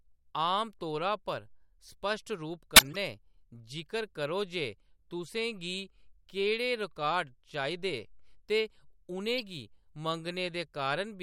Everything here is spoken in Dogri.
आमतौरा पर, स्पश्ट रूप कन्नै जिकर करो जे तुसें गी केह्‌‌ड़े रिकार्ड चाहिदे ते उʼनें गी मंगने दे कारण